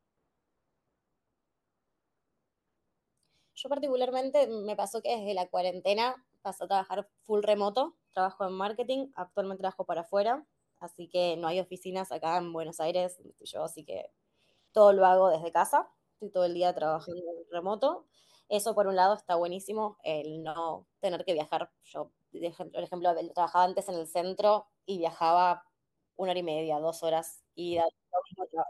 Yo particularmente me pasó que desde la cuarentena pasé a trabajar full remoto, trabajo en marketing, actualmente trabajo para afuera, así que no hay oficinas acá en Buenos Aires, donde estoy yo, así que todo lo hago desde casa, estoy todo el día trabajando remoto. Eso por un lado está buenísimo, el no tener que viajar. Yo, por ejemplo, trabajaba antes en el centro y viajaba una hora y media, dos horas, y era